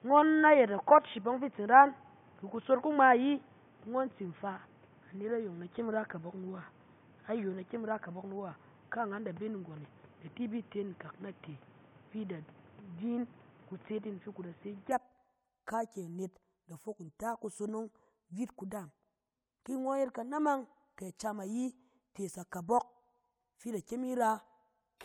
Ngɔn nayɛt acotship ɔng fi i tsin ra yin, kɛ kusot ku ngma ayi, ngɔn tsin fa anet ayong na kyem in ra kabɔk ni wu a? Ayong na kyem in ra kabɔk ni wu a? Kaangan da bɛ ni nggɔn e, da fi i bi te yin nkak nate, fi i da di yin kutsɛt 'in fi ku da se gyat. Kaakyɛ net da fok nta kusonong, vit kudaam. Ki ngɔn yet kanamang kɛ cam ayi, tees akabɔk fi i da kyem i ra,